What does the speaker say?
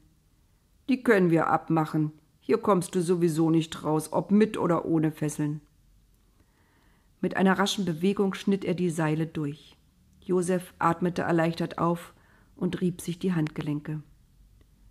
Die können wir abmachen. Hier kommst du sowieso nicht raus, ob mit oder ohne Fesseln. Mit einer raschen Bewegung schnitt er die Seile durch. Josef atmete erleichtert auf und rieb sich die Handgelenke.